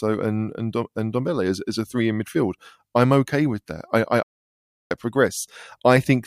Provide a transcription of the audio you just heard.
and and Dom, and Dombele as, as a three in midfield. I'm okay with that. I, I, that progress. I think